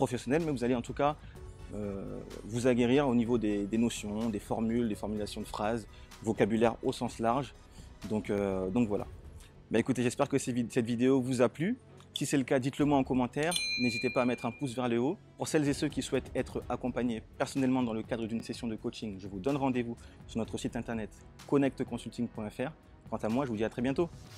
professionnel, mais vous allez en tout cas euh, vous aguerrir au niveau des, notions, des formules, des formulations de phrases, vocabulaire au sens large. Donc, euh, donc voilà. mais bah, écoutez, j'espère que cette vidéo vous a plu. Si c'est le cas, dites-le moi en commentaire. N'hésitez pas à mettre un pouce vers le haut. Pour celles et ceux qui souhaitent être accompagnés personnellement dans le cadre d'une session de coaching, je vous donne rendez-vous sur notre site internet connectconsulting.fr. Quant à moi, je vous dis à très bientôt.